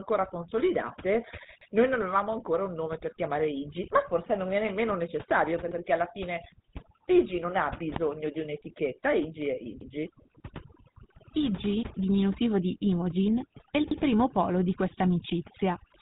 ancora consolidate, noi non avevamo ancora un nome per chiamare Iggy ma forse non è nemmeno necessario perché alla fine Iggy non ha bisogno di un'etichetta, Iggy è Iggy Iggy diminutivo di Imogen, è il primo polo di questa amicizia, se